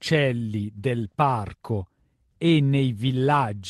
cancelli del parco e nei villaggi